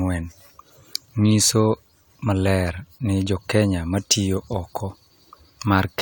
ang'wen, nyiso maler ni jo Kenya matiyo oko mar